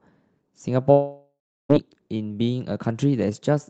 Singapore unique in being a country that's just